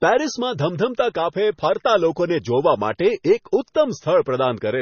પેરિસમાં ધમધમતાં કાફે ફરતા લોકોને જોવા માટે એક ઉત્તમ સ્થળ પ્રદાન કરે